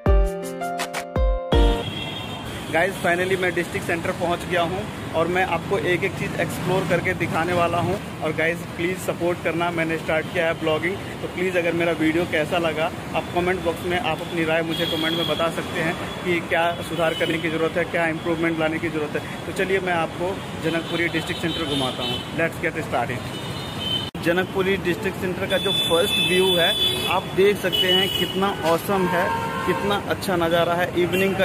guys finally मैं district centre पहुंच गया हूं और मैं आपको एक एक चीज़ एक्सप्लोर करके दिखाने वाला हूं और गाइस प्लीज़ सपोर्ट करना मैंने स्टार्ट किया है ब्लॉगिंग तो प्लीज़ अगर मेरा वीडियो कैसा लगा आप कमेंट बॉक्स में आप अपनी राय मुझे कमेंट में बता सकते हैं कि क्या सुधार करने की ज़रूरत है क्या इम्प्रूवमेंट लाने की ज़रूरत है तो चलिए मैं आपको जनकपुरी डिस्ट्रिक्ट सेंटर घुमाता हूँ let's get start Janakpuri district centre का जो फर्स्ट व्यू है आप देख सकते हैं कितना औसम है कितना अच्छा नज़ारा है इवनिंग का